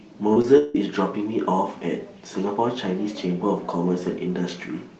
Moses IS dropping Me off At Singapore Chinese Chamber of Commerce and Industry